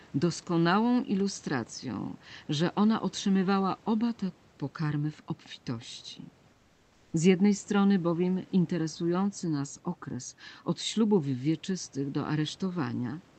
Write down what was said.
doskonałą ilustracją, że ona otrzymywała oba te pokarmy w obfitości. Z jednej strony bowiem interesujący nas okres od ślubów wieczystych do aresztowania –